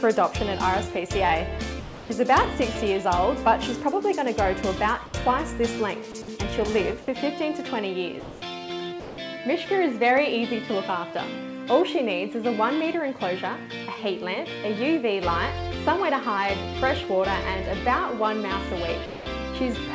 for adoption at RSPCA. She's about 6 years old but she's probably going to grow to about twice this length and she'll live for 15 to 20 years. Mishka is very easy to look after. All she needs is a one metre enclosure, a heat lamp, a UV light, somewhere to hide, fresh water and about one mouse a week. She's